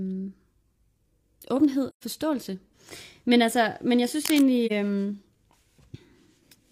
øhm, åbenhed forståelse. Men altså, men jeg synes egentlig, øhm,